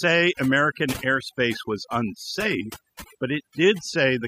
say American airspace was unsafe, but it did say the